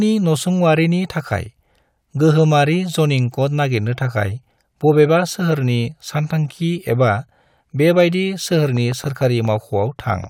नसुंवारिनि थाखाय गोहोमारि ज'निं क'ड नागिरनो थाखाय, बबेबा सोहोरनि सानथांखि एबा बेबायदि सोहोरनि सोरखारि मावख'आव थां।